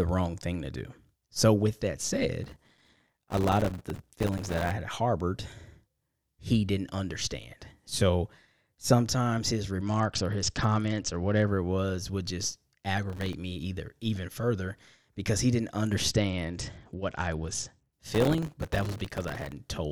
wrong thing to do. So, with that said, a lot of the feelings that I had harbored, he didn't understand. So, sometimes his remarks or his comments or whatever it was would just aggravate me either even further because he didn't understand what I was feeling, but that was because I hadn't told